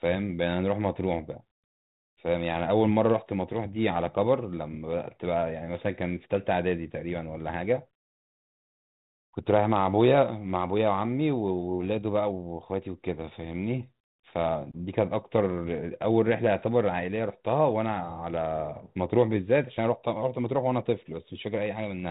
فاهم بقينا نروح مطروح بقى فاهم يعني أول مرة رحت مطروح دي على كبر لما بدأت بقى يعني مثلا كان في تالتة إعدادي تقريبا ولا حاجة كنت رايح مع أبويا مع أبويا وعمي وولاده بقى وإخواتي وكده فاهمني فدي كانت أكتر أول رحلة يعتبر عائلية رحتها وأنا على مطروح بالذات عشان رحت رحت مطروح وأنا طفل بس مش فاكر أي حاجة منها